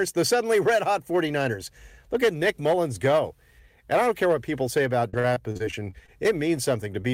the suddenly red hot 49ers. Look at Nick Mullens go. And I don't care what people say about draft position, it means something to beat